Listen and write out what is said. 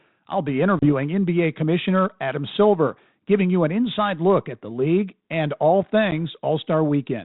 I'll be interviewing NBA Commissioner Adam Silver, giving you an inside look at the league and all things All Star Weekend.